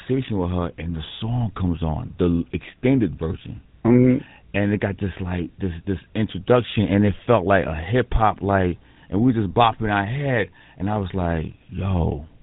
conversation with her, and the song comes on, the extended version, mm-hmm. and it got this like this this introduction, and it felt like a hip hop like, and we just bopping our head, and I was like, yo,